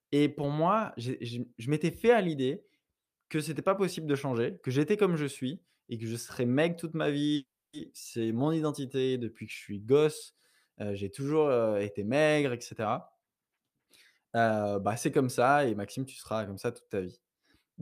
et pour moi, je m'étais fait à l'idée que c'était pas possible de changer, que j'étais comme je suis et que je serais maigre toute ma vie. C'est mon identité depuis que je suis gosse. Euh, j'ai toujours euh, été maigre, etc. Euh, bah, c'est comme ça et Maxime, tu seras comme ça toute ta vie.